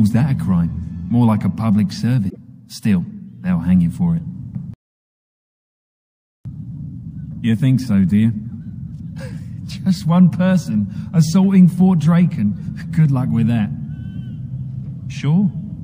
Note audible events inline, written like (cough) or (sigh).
that a crime? More like a public service. Still, they'll hang you for it. You think so, do you? (laughs) Just one person assaulting Fort Drakon. Good luck with that. Sure,